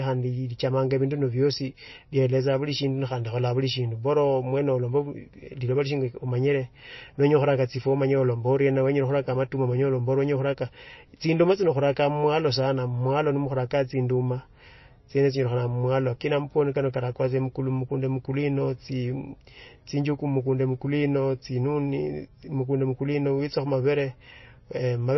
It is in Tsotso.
khandi lichama bindu bino byasi ieleza buli shindu khandi khola buli shindu bora mwene olombe lilova singa umanyile noenya khurakho chifwaa umanyeile noenya khurekho chifwaa umanye ulomba uriena matuma ulomba uriena chimbera chino khuraka mumwalo khuraka chinduma, chieno chikhola mumwalo lakini amapwoni ikarakwa mukulu mumukhunda mukulino tsi tsichuku mukhunde mukulino chinune mukhunde mukulino uiche mabele eeh mabele